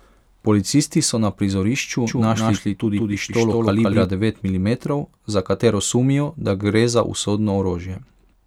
Policisti so na prizorišču našli tudi pištolo kalibra devet milimetrov, za katero sumijo, da gre za usodno orožje.